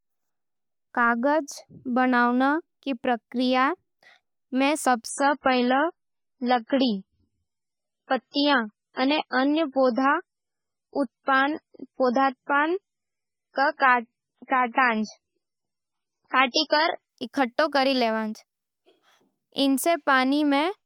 कागज बनावण री प्रक्रिया में सबसे पहले लकड़ी, पत्तियां अने अन्य पौधा-उत्पाद ने काट के इकठ्ठा करलियो जावज। इनने पानी